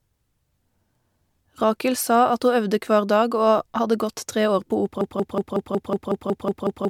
Rakel sa at ho øvde kvar dag og hadde gått 3 år på